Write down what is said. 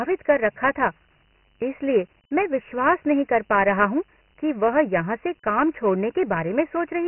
कर रखा था, इसलिए मैं विश्वास नहीं कर पा रहा हूँ कि वह यहाँ से काम छोड़ने के बारे में सोच रही